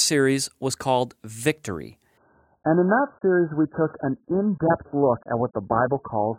series was called Victory and in that series, we took an in depth look at what the Bible calls